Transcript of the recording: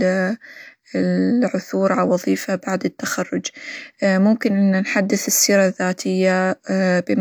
العثور على وظيفة، بعد التخرج ممكن إنه نحدث السيرة الذاتية